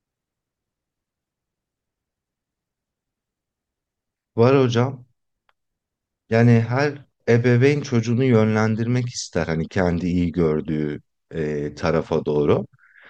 Var hocam yani her ebeveyn çocuğunu yönlendirmek ister hani kendi iyi gördüğü e, tarafa doğru.